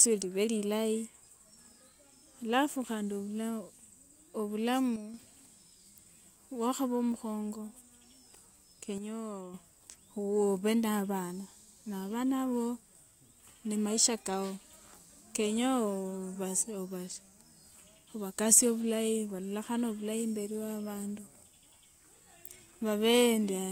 libe lilayi, alafu khandi obula obulamu wakhaba mukhongo, kenya oo obe nabana, na bana abo nimaisha kao, kenya oo obasi obali obakasie bulayi balolekhane bulayi imberi wa bandu, babe nde